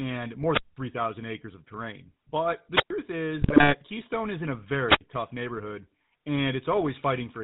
and more 3,000 acres of terrain. But the truth is that Keystone is in a very tough neighborhood, and it's always fighting for